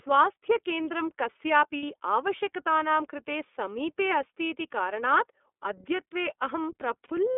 स्वास्थ्यकेन्द्रं कस्यापि आवश्यकतानां कृते समीपे अस्ति इति कारणात् अद्यत्वे अहं प्रफुल्लः